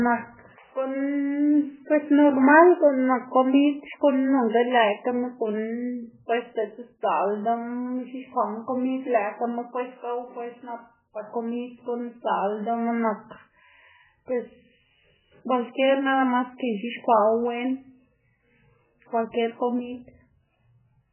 nak guꞌn pues normal guꞌn nak komid xkuꞌn nonga lëꞌkama guꞌn pues di'tse sdzaꞌl ldoꞌma ix̱ux̱kwaꞌma komid lëꞌkama pues gow pues nap ba komid guꞌn sdzaꞌl ldoꞌma nak pues kwalquieru nada mas que ix̱ux̱uxkwawu wen, kwalquier komid.